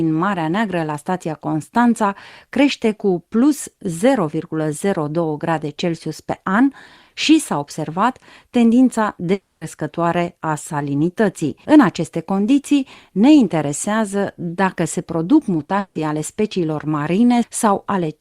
Marea Neagră la stația Constanța crește cu plus 0,02 grade Celsius pe an și s-a observat tendința descrescătoare a salinității. În aceste condiții ne interesează dacă se produc mutații ale speciilor marine sau ale